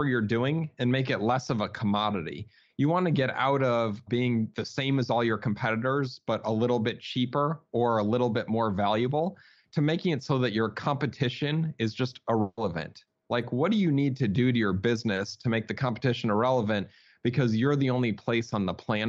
you're doing and make it less of a commodity? you want to get out of being the same as all your competitors, but a little bit cheaper or a little bit more valuable to making it so that your competition is just irrelevant. Like, what do you need to do to your business to make the competition irrelevant? Because you're the only place on the planet